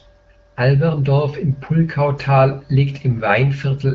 Alberndorf im Pulkautal liegt im Weinviertel